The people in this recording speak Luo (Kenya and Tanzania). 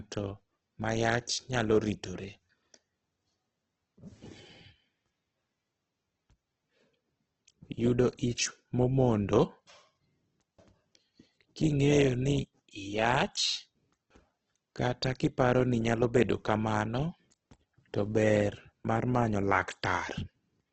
ng'ato mayach nyalo ritore . Yudo ich momondo king'eyo ni iyach kata kiparo ninyalo bedo kamano to ber mar manyo laktar.